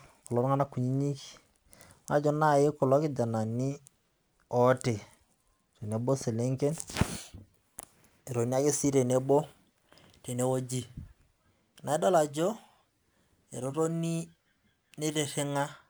kijanani ltii tenebo osekenken etoni ake tenewueji nadol ajo etotoni nitiringa